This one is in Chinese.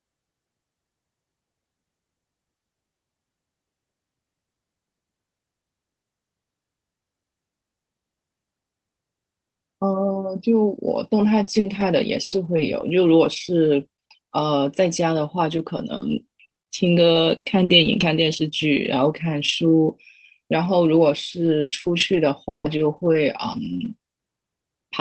呃，就我动态、静态的也是会有。就如果是呃在家的话，就可能听歌、看电影、看电视剧，然后看书。然后如果是出去的话，就会嗯爬